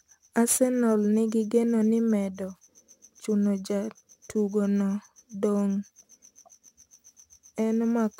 Arsenal nigi geno ni medo chuno jatugo no dong' en